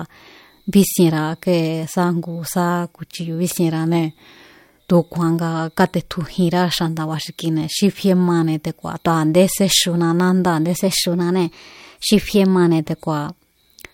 bísienra̱a kée sá ngu sa kuchiyu̱ bísienra̱anée̱ tu̱úku̱a̱n nga kátetju jinrá xa̱nda̱ba̱ xi kine̱ xi fie mane̱ te̱ku̱a̱, tu̱a a̱ndé séxuna nándá a̱ndé séxunanée̱ xi fie mane̱ te̱ku̱a̱,